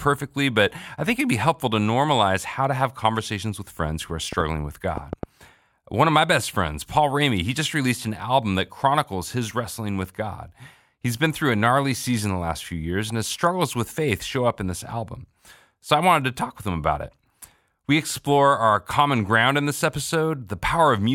perfectly, but I think it'd be helpful to normalize how to have conversations with friends who are struggling with God. One of my best friends, Paul Ramey, he just released an album that chronicles his wrestling with God. He's been through a gnarly season the last few years, and his struggles with faith show up in this album. So I wanted to talk with him about it. We explore our common ground in this episode, the power of